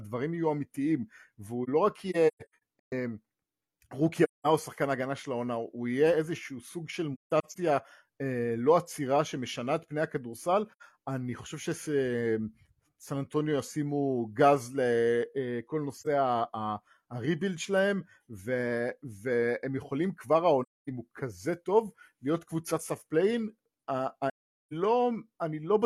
יהיו אמיתיים, והוא לא רק יהיה אה, רוקי או שחקן ההגנה של העונה, הוא יהיה איזשהו סוג של מוטציה לא עצירה שמשנה את פני הכדורסל, אני חושב שזה... סן אנטוניו ישימו גז לכל אה, נושא הריבילד שלהם, ו, והם יכולים כבר העונה, אם הוא כזה טוב, להיות קבוצת סף פליין. לא, אני לא